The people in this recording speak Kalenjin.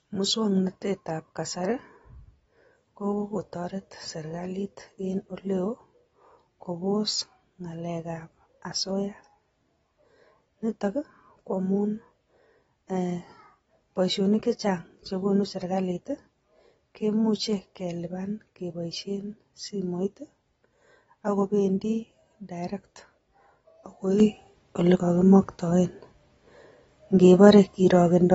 Muswoknatet ab kasari, ko kokotoret serikalit en olewo, kopos ng'alek ab asoya, nitok, ko amun boisyonik chechang' kokonu serikalit, kemuche kelipan keboisien simoit, akopendi direct akoi olekokimoktoen. Ingepore kirogendoen